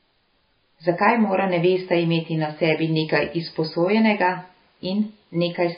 Zakaj mora nevesta imeti na sebi nekaj izposojenega in nekaj